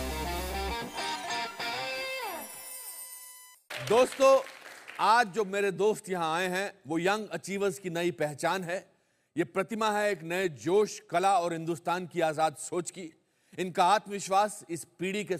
दोस्तों आज जो मेरे दोस्त यहाँ आए हैं वो यंग अचीवर्स की नई पहचान है ये प्रतिमा है एक नए जोश कला और हिंदुस्तान की आज़ाद सोच की इनका आत्मविश्वास इस पीढ़ी के